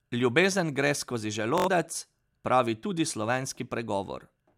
Ljubezen gre skozi želodec, pravi tudi slovenski pregovor.